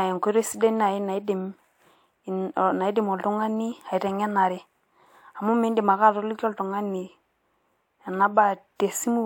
enkoitoi sidai naaji naidim oltung`ani aiteng`enare. Amu miidim ake atoliki oltung`ani ena te simu